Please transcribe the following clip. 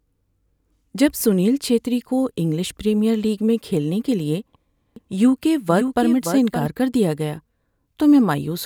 جب سنیل چھیتری کو English Premier League میں کھیلنے کے لیے یوکے ورک پرمٹ سے انکار کر دیا گیا تو میں مایوس